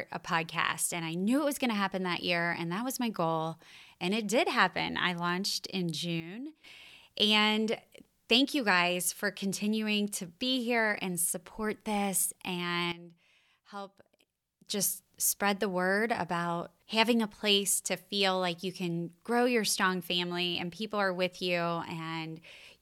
a podcast, and I knew it was going to happen that year, and that was my goal. And it did happen. I launched in June. And thank you guys for continuing to be here and support this and help just spread the word about having a place to feel like you can grow your strong family and people are with you and